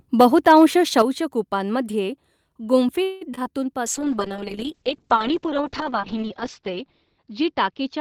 बहुतांश शौचकूपांमध्ये गुंफित धातूंपासून बनवलेली एक पाणी पुरवठा वाहिनी असते जी टाकीच्या